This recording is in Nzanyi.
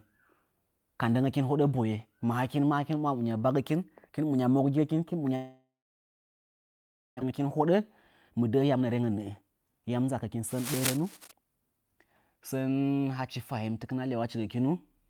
ka ndəngəkin hoɗə boye? Hɨkin maa, hɨkin mɨ una bagəkin, nɨkin mɨ una mogəkin nɗəngəkini hoɗə, mɨ ɗə'ə hiya mɨnə rengə nəə. Yam nzakəkin, sən ɓarənvu. sən hachi fahimtɨkɨn a gəka lyawachigəkinuu?